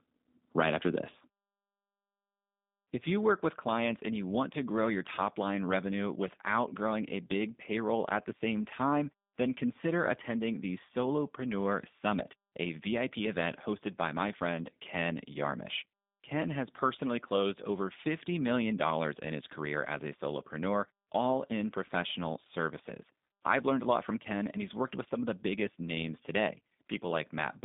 right after this. If you work with clients and you want to grow your top line revenue without growing a big payroll at the same time, then consider attending the Solopreneur Summit, a VIP event hosted by my friend Ken Yarmosh. Ken has personally closed over $50 million in his career as a solopreneur, all in professional services. I've learned a lot from Ken, and he's worked with some of the biggest names today. People like Matt